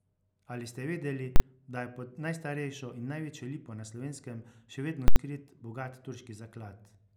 Ali ste vedeli, da je pod najstarejšo in največjo lipo na Slovenskem še vedno skrit bogat turški zaklad?